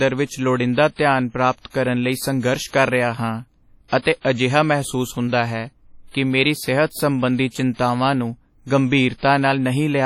ਵਿੱਚ ਲੋੜੀਂਦਾ ਧਿਆਨ ਪ੍ਰਾਪਤ ਕਰਨ ਲਈ ਸੰਘਰਸ਼ ਕਰ ਰਿਹਾ ਹਾਂ, ਅਤੇ ਅਜਿਹਾ ਮਹਿਸੂਸ ਹੁੰਦਾ ਹੈ ਕਿ ਮੇਰੀ ਸਿਹਤ ਸੰਬੰਧੀ ਚਿੰਤਾਵਾਂ ਨੂੰ ਗੰਭੀਰਤਾ ਨਾਲ ਨਹੀਂ ਲਿਆ